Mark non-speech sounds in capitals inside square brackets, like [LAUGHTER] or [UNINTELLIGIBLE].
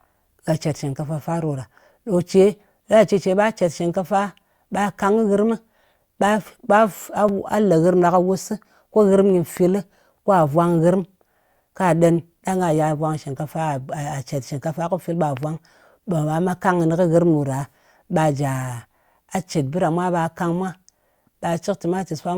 gha cèt shɨ̀ngkafa fa ɗo ɗa. Ko ce, la ci ce ɓa cet shɨngkafa ɓa kang kɨ nghɨrmɨ. Ɓa fɨ [UNINTELLIGIBLE] le nghɨrm ɗa ka wusɨ, ko nghɨrm nyɨ fil, kwa vwang nghɨrm, ka ɗen, ɗang ka ya vwang shɨngkafa, [HESITATION] gha cèt shɨngkafa ko kɨ fil ɓa vwang, ɓe ghà me kang kɨnɨ kɨ nghɨrm ɗo ɗa, ɓa jàà, a cet bɨ ɗa mwa ɓa kang mwa. Ɓa cɨk tɨmatɨs fa